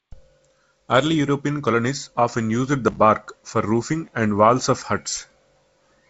Early European colonists often used the bark for roofing and walls of huts.